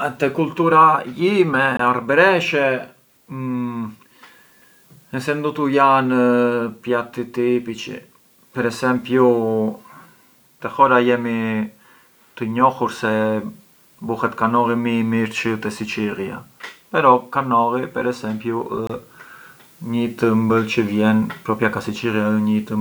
Te kultura jime arbëreshe ngë se ndutu janë piatti tipici, per esempiu te hora jemi të njohur se buhet kanolli më i mirë çë ë te Siçillja, kanolli per esempiu ë një i tëmbël çë vjen ka Siçillja, çë